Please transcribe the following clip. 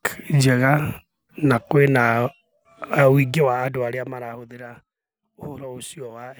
njega, na kwĩna wingi wa andũ arĩa marahũthĩra ũhoro ũcio wa